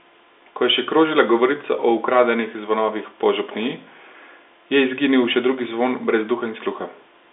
Ko je še krožila govorica o ukradenih zvonovih po župniji, je izginil še drugi zvon brez duha in sluha.